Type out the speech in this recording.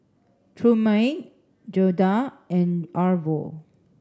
Trumaine Gerda and Arvo